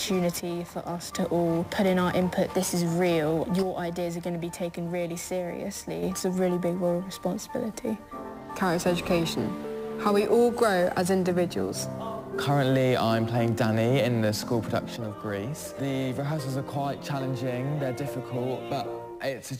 opportunity for us to all put in our input. This is real. Your ideas are going to be taken really serious it's a really big role of responsibility. Character education, how we all grow as individuals. Currently, I'm playing Danny in the school production of Grease. The rehearsals are quite challenging, they're difficult, but it's a